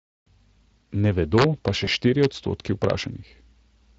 Ne vedo pa še štiri odstotki vprašanih.